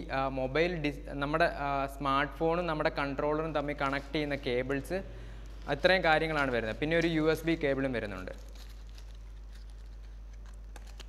mobile ഡിസ് നമ്മുടെ smart ഫോണും നമ്മുടെ കൺട്രോളറും തമ്മിൽ കണക്ട് ചെയ്യുന്ന കേബിൾസ് അത്രയും കാര്യങ്ങളാണ് വരുന്നത് പിന്നെ ഒരു യു എസ് ബി കേബിളും വരുന്നുണ്ട്